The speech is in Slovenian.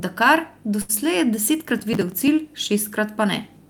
Dakar, doslej je desetkrat videl cilj, šestkrat pa ne.